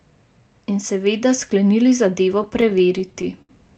In seveda sklenili zadevo preveriti.